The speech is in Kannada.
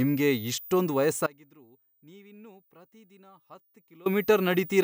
ನಿಮ್ಗೆ ಇಷ್ಟೊಂದ್ ವಯಸ್ಸಾಗಿದ್ರೂ ಕಿಲೋಮೀಟರ್ ನಡೀತೀರಾ?